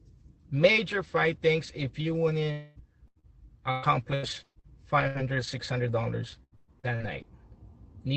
Major five things if you want to accomplish $500, $600 that night. New